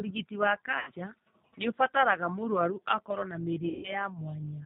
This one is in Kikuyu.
ũrigiti wa kanja nĩ ũbataraga mũrwaru akorwo na mĩrĩĩre ya mwanya.